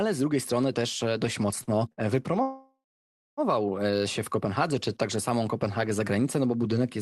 ale z drugiej strony też e, dość mocno e, wypromował e, się w Kopenhadze, czy także samą Kopenhagę za granicę, no bo budynek jest